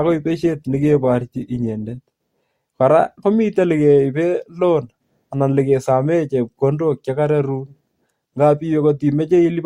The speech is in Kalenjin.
agoi besiet ne keborchi inyendet. Kora komite ilekeibe lon anan olekesomen chepkondok chekararun. Ngab iwe kotimoche